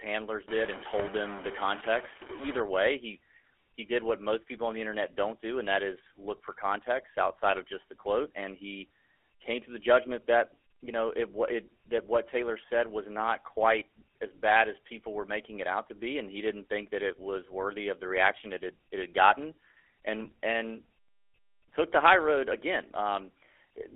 handlers did and told him the context either way he he did what most people on the internet don't do and that is look for context outside of just the quote and he came to the judgment that you know it what it that what talor said was not quite as bad as people were making it out to be and he didn't think that it was worthy of the reaction it had it had gotten and and took the high road again um eh,